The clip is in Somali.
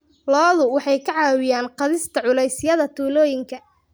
Lo'du waxay ka caawiyaan qaadista culeysyada tuulooyinka.